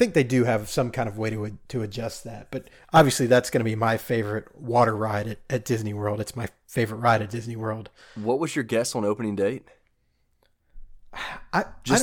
think they do have some kind of way to to adjust that. But obviously, that's going to be my favorite water ride at, at Disney World. It's my favorite ride at Disney World. What was your guess on opening date? I, Just